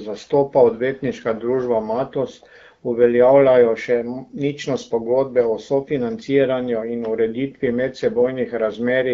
zastopa Odvetniška družba Matoz, uveljavljajo še ničnost pogodbe o sofinanciranju in ureditvi medsebojnih razmerij